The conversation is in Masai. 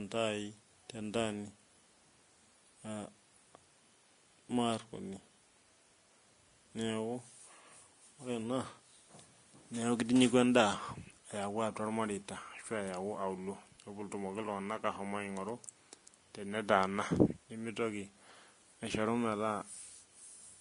tentaani.aa mme aruoni, neeku oe ena, neeku kitinyiku edaa ayau atua irmareita ashu ayau atua auluo. pee etumoki iltungana kaashomo aingoru tenetaana. nemitoki aishoru metaa